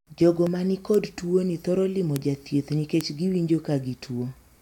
Jogo ma ni kod tuo ni thoro limo jathieth nikech giwinjo ka gituo.